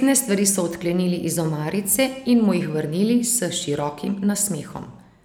stvari so odklenili iz omarice in mu jih vrnili s širokim nasmehom.